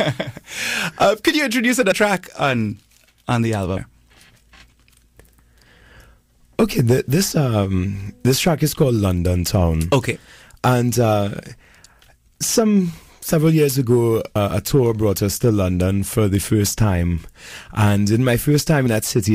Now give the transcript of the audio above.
uh, could you introduce another track on on the album here? Okay, this um, this track is called London Town. Okay, and uh, some several years ago, uh, a tour brought us to London for the first time, and in my first time in that city,